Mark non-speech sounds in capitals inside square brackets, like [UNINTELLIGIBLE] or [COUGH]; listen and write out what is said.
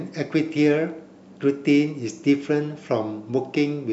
[UNINTELLIGIBLE] routine is different from working with